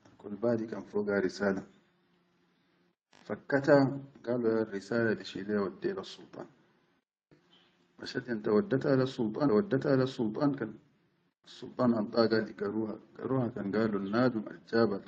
alkwalba dikan foga risala, fakkata galo laha arrisala di shiliya waddiha lessuldaro mashat yanta waddata assultan inda gal igaruha garoha kan, galo ke jaro,